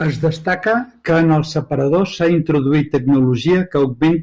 Es destaca que en el separador s'ha introduït tecnologia que augmenta